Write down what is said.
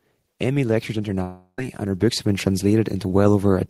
Emmy lectures internationally, and her books have been translated into well over a dozen